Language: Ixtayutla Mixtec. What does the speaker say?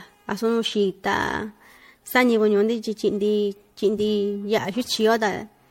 asu nuu xita chiꞌi‑ndi yaꞌa nuu xiu chio ta